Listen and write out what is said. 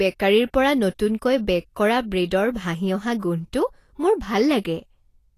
বেকাৰীৰ পৰা নতুনকৈ বে'ক কৰা ব্ৰেডৰ ভাহি অহা গোন্ধটো মোৰ ভাল লাগে।